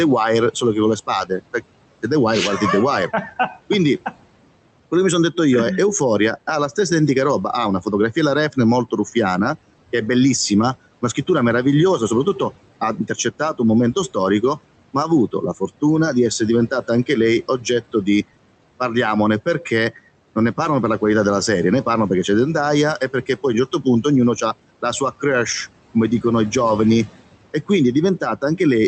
Wire, solo che con le spade. Cioè The Wire, guardi The Wire. Quindi quello che mi sono detto io è Euforia ha la stessa identica roba, ha una fotografia della Refn molto ruffiana, che è bellissima, una scrittura meravigliosa, soprattutto ha intercettato un momento storico, ma ha avuto la fortuna di essere diventata anche lei oggetto di parliamone perché non ne parlano per la qualità della serie, ne parlano perché c'è Zendaya e perché poi a un certo punto ognuno ha la sua crush, come dicono i giovani, e quindi è diventata anche lei